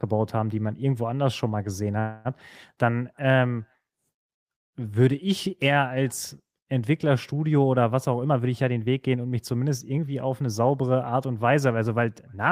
nachgebaut haben, die man irgendwo anders schon mal gesehen hat. Dann ähm, würde ich eher als Entwicklerstudio oder was auch immer, würde ich ja den Weg gehen und mich zumindest irgendwie auf eine saubere Art und Weise, also weil